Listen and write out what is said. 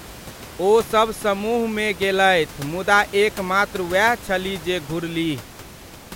ओसभ समूहमे गेलथि मुदा एकमात्र वैह छलीह जे घुरलीह ।